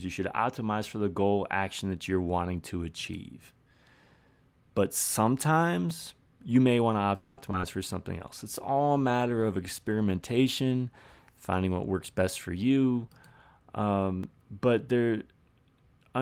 you should optimize for the goal action that you're wanting to achieve. But sometimes you may want to optimize for something else. It's all a matter of experimentation, finding what works best for you. Um, but they're